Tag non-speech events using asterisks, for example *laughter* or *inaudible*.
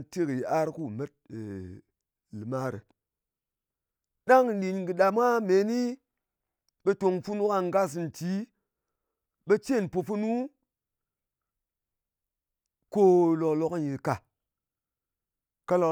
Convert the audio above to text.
te kɨ yɨar ku met *hesitation* lɨarɨ. Ɗang nɗin kɨ ɗa mwa meni, ɓe tòng funu ngas nti, ɓe cen pò funu ko ò lòk-lok nyɨ ka. Ka